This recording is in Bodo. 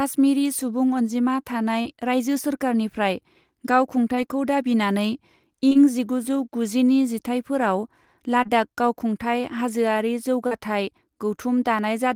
काश्मीरी सुबुं अनजिमा थानाय रायजो सोरखारनिफ्राय गाव खुंथायखौ दाबिनानै, इं जिगुजौ गुजिनि जिथाइफोराव लाद्दाख गावखुंथाय हाजोआरि जौगाथाय गौथुम दानाय